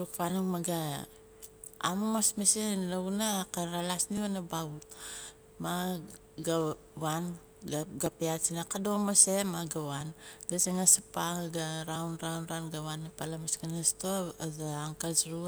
vanong maah ga amamas mase panavuna ka ralaas ni pana baxut maah ga waan ga piaat sinah ka doxo mase mah ga waan ga zangas pah ga raun, raun. raun ga waan apa la store aza uncle surugu